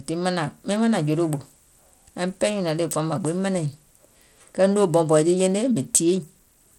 wètii miŋ manȧŋ jologbò, maiŋ ɓɛɛ nyùnȧŋ ɗèwè fuɔŋ mȧŋ gbiŋ manȧiŋ, kɛɛ noo bɔunbɔ̀ùŋ lii jeiŋ ne mìŋ tìyèiŋ,